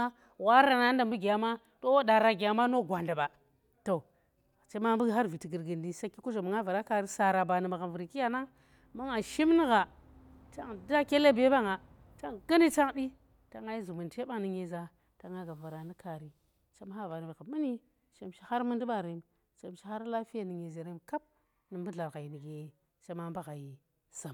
wa rana ɗang mbu gwa, aa rar gya ma no gwa ɓa, chema ɓu khar viiti gurgur ndi saki kuzhom nga vara kaari nu sara ba magham vurki ya nang mbu nga ship ni gha tang da kelebe ɓa nga tan gnii tang ɗi ta nga yi zumun te ɓan ni nyeza ta nga gab vara nu kari, Chem kha varem gha muni chem yi khar mun ɗi ɓarem ni nyezerem kap nu mbu dlar ghai nu ge chema si